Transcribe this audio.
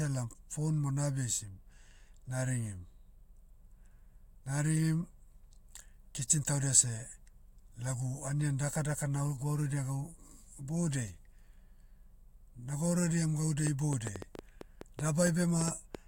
laom, phone mo nabia isim, na ringim. Na ringim, kitchen taudia seh, lagu anian daka daka nau- gwauraidia gau, iboudiai, na gouraidiam gaudia iboudiai, dabai bem,